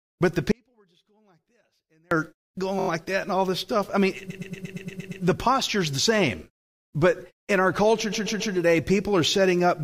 But the people they're going like that and all this stuff. I mean, the posture's the same. But in our culture today, people are setting up